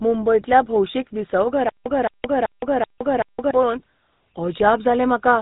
मुंबयंतल्या भौशीक विसवघरांची पळोवन अजाप जालें म्हाका.